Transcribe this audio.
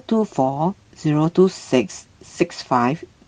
two four zero two six six five